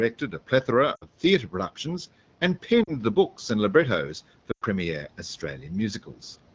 directed a plethora of theatre productions, and penned the books and librettos for premier Australian musicals.